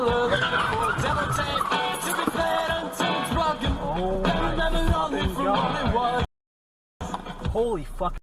for devil tape to be played until it's broken. Oh, remember from what it was. Holy fuck.